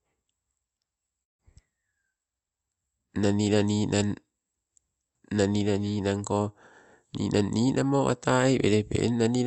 nanila ninang, nanila ninanko ninang ninamo wata ei welepe, eng nanila